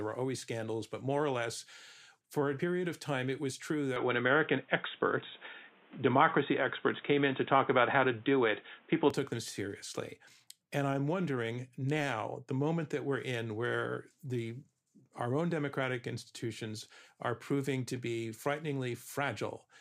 were always scandals but more or less for a period of time, it was true that when American experts, democracy experts, came in to talk about how to do it, people took them seriously. And I'm wondering now, the moment that we're in where the our own democratic institutions are proving to be frighteningly fragile.